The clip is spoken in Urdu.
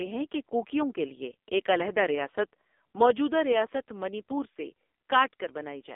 ہیں کہ کوکیوں کے لیے ایک علیحدہ ریاست، موجودہ ریاست منی پور سے کاٹ کر بنائی جائے۔